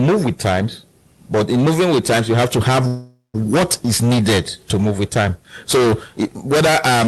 move with times, but in moving with times, you have to have what is needed to move with time. So whether I'm